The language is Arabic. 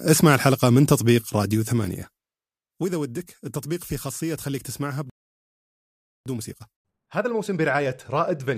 اسمع الحلقة من تطبيق راديو ثمانية وإذا ودك التطبيق فيه خاصية تخليك تسمعها بدون موسيقى هذا الموسم برعاية رائد